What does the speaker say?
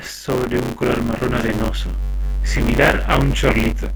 sobre un color marrón arenoso, similar a un chorlito.